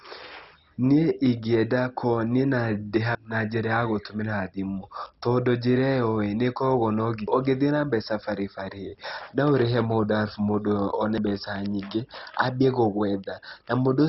Niĩ ingĩenda niĩ ona ndĩhaga na njĩra ya gũtũmĩra thimũ. Tondũ njĩra ĩyo ĩĩ, nĩ ĩkoragwo na ũgitĩri. ũngĩthiĩ na mbeca baribari , no ũrĩhe mũndũ arabu mũndũ ũyũ one mbeca nyingĩ, ambie gũgwetha. Na mũndũ